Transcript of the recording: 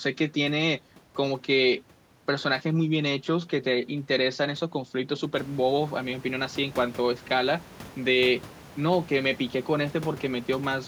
sé que tiene como que personajes muy bien hechos que te interesan esos conflictos súper bobos, a mi opinión, así en cuanto a escala, de no, que me piqué con este porque metió más,